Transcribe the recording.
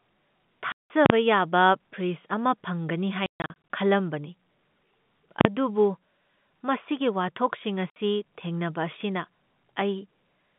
ꯊꯥꯖꯕ ꯌꯥꯕ ꯐ꯭ꯔꯤꯖ ꯑꯃ ꯐꯪꯒꯅꯤ ꯍꯥꯏꯅ ꯈꯜꯂꯝꯕꯅꯤ, ꯑꯗꯨꯕꯨ ꯃꯁꯤꯒꯤ ꯋꯥꯊꯣꯛꯁꯤꯡ ꯑꯁꯤ ꯊꯦꯡꯅꯕ ꯑꯁꯤꯅ ꯑꯩ